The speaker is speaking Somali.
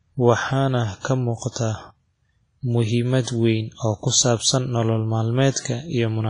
waxaana ka muuqda muhiimad weyn oo ku saabsan nolol maalmeedka iyo